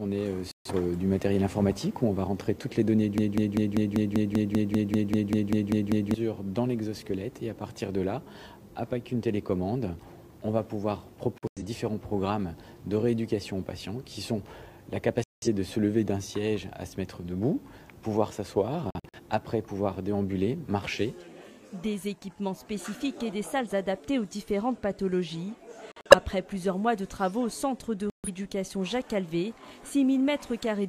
On est euh, sur euh, du matériel informatique où on va rentrer toutes les données du mesure dans l'exosquelette et à partir de là, à pas qu'une télécommande, on va pouvoir proposer différents programmes de rééducation aux patients qui sont la capacité de se lever d'un siège à se mettre debout, pouvoir s'asseoir, après pouvoir déambuler, marcher. Des équipements spécifiques et des salles adaptées aux différentes pathologies. Après plusieurs mois de travaux au centre de rééducation Jacques Alvé, 6000 mètres carrés